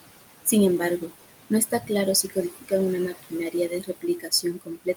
Sin embargo, no está claro si codifican una maquinaria de replicación completamente